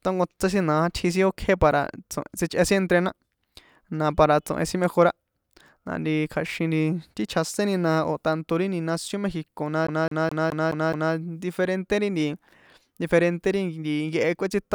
tónkotsé sin na átji ókjé para tso̱ sichꞌe sin entrenar na para tso̱hen sin mejora na nti kja̱xin nti ti chjaséni na o̱ tanto ri nación méxico na diferente ri nti diferente ri nti nkehe kꞌuétsita